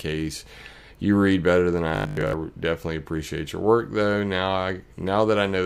case. You read better than I do. I definitely appreciate your work, though. Now, I now that I know